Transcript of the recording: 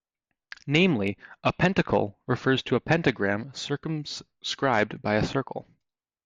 Namely, a "pentacle" refers to a "pentagram" circumscribed by a circle.